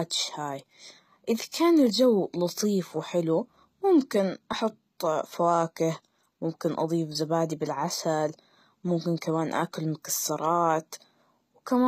شاي, إذ كان الجو لطيف وحلو ممكن أحط فواكه, ممكن أضيف ذبادي بالعسل, ممكن كمان آكل مكسرات, وكمان